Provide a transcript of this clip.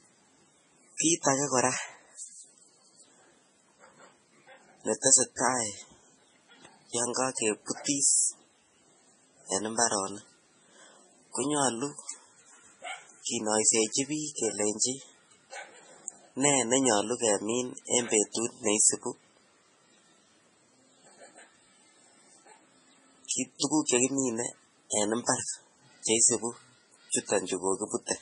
Kit age kora netesetai yon kokebutis en mbaronok konyolu kinoisechi biik kelenji nee nenyolu kemin en betut neisibu, kit tuguk chekimine cheisibu chuton chekokibute.